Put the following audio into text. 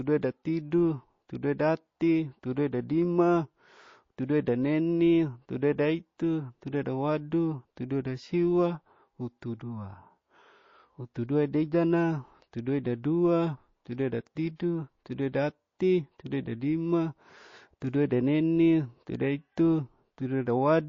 hutuduadatidu, hutuduadadati, hutuadadima, hutuduadaneni, hhutuduadaitu, huuduadawadu, hutududasiwa, hutudua, hutuduadeidana, hutuduadadua, hutuduadatidu, hutuduaidati, hutuduadadima, hutuduadaneni, tudaitu, tuduadawadu,